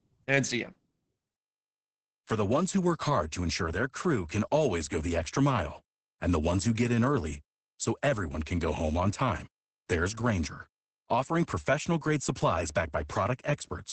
and see ya. For the ones who work hard to ensure their crew can always go the extra mile, and the ones who get in early so everyone can go home on time, there's Grainger, offering professional grade supplies backed by product experts